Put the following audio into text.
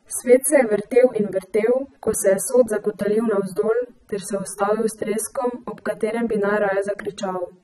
Svet se je vrtel in vrtel, ko se je sod zakotalil navzdol, ter se ustavil s treskom, ob katerem bi najraje zakričal.